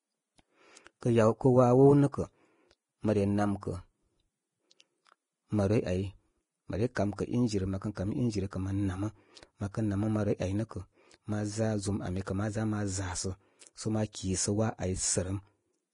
Kə yaw, kə waa wow, nə kə’ mə re nam kə maroroi ay mə rey kam kə̀ ingi rə. Mə kən kami ingi rə, kə mən namə. Məkən namə maroroi āy nə’ kə’ ma ʒa ʒum amí kə ma ʒa ma ʒa sə, sə ma kisə wa áy sərəm.